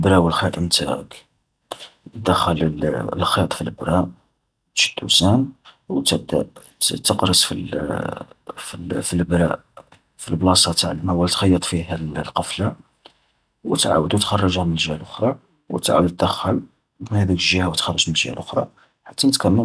البرا والخيط نتاعك. دخل ال الخيط في البرا، و تشدو زين، وتبدا ت-تقرص في ال في البرا في البلاصة نتع اللي معول تخيط فيها القفلة، و تعاود و تخرجها من الجيهة لخرا، وتعاود تدخل من هذيك الجيهة وتخرج من الجيهة لخرا حتان تكمل